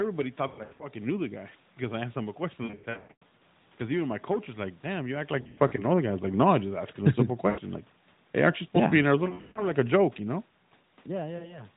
everybody thought that I fucking knew the guy because I asked him a question like that, right? Because even my coach was like, "Damn, you act like you fucking know the guy." I was like, "No, I just asking a simple question. Like, hey, aren't you supposed yeah. to be in Arizona?" Like, kind of like a joke, you know? Yeah, yeah,